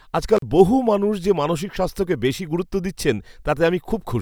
আজকাল বহু মানুষ যে মানসিক স্বাস্থ্যকে বেশি গুরুত্ব দিচ্ছেন তাতে আমি খুব